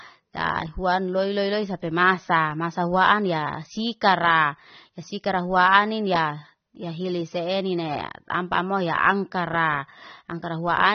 Ya huwan loy loy loy sampe masa. Masaa huwa an ya sikaraa. Ya sikara huwa anin ya ya hile isenine, tampa moh ya angkara. Angkara huwa